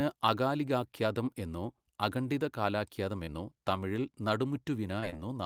അകാലികാഖൃാതം എന്നോ അഖണ്ഡിത കാലാഖൃാതം എന്നോ തമിഴിൽ നടുമുറ്റുവിന എന്നോ